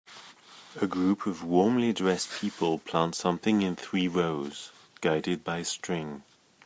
A group of warmly dressed people plant something in three rows, guided by string.